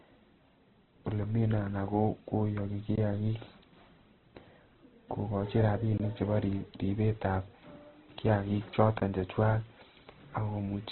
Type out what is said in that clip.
anan kiyoki kiyakik kokochin rabinik chebo ribet tab kiyakik choton chechwak akomuche